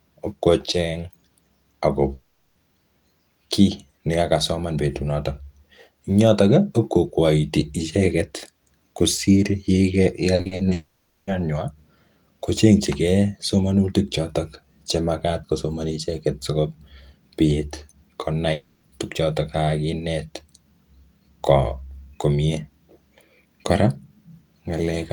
kocheng akobo kii negagasoman betut noton, en yoton ko iib kokwaiti icheget kosir yeganet mwalimuyanwan kochenchigen somonutik chotok chemagat kosomoni icheget chebo beet konai tuguk choton chekaginet komyee, kora ng'alekab